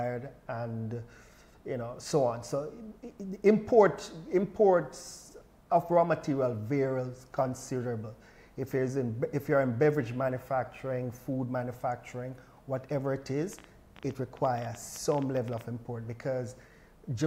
and you know, so on. So import, imports of raw material varies considerably. If, in, if you're in beverage manufacturing, food manufacturing, whatever it is, it requires some level of import because